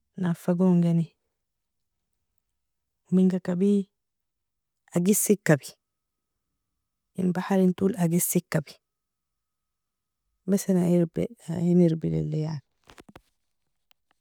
nafa gon geni, minga kabi? Agisi kabi, in baharin tol agisi kabi, bas ayin irbirili yani.